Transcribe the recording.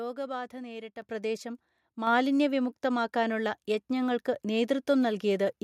രോഗബാധ നേരിട്ട പ്രദേശം മാലിന്യ വിമുക്തമാക്കാനുള്ള യജ്ഞങ്ങൾക്കു നേതൃത്വം നൽകിയത്